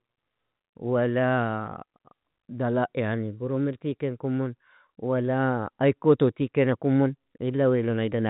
wala dala yani gurumil tikekumun, wala ay koto tikinekumun, ila wealon aydan